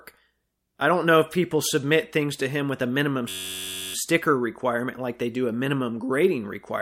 I don't know if people submit things to him with a minimum sticker requirement like they do a minimum grading requirement,